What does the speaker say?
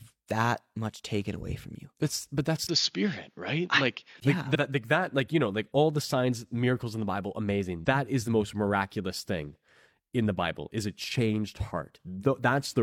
that much taken away from you. That's but that's the spirit, right? I, like, yeah. like, that, like that, like you know, like all the signs, miracles in the Bible, amazing. That is the most miraculous thing in the Bible is a changed heart. that's the